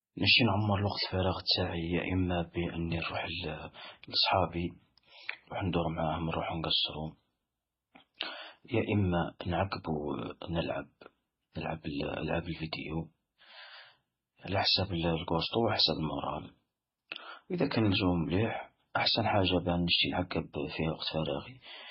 نشتي نعمر وقت الفراغ يا اما بأني نروح ال لصحابي ونروح ندور معاهم نروحو نقصرو، يا اما نعقبو نلعب نلعب بألعاب الفيديو على حساب الق-قوصطو وعلى حساب المورال. وإذا كان الجو مليح، أحسن باه نشتي نعقب فيها وقت فراغي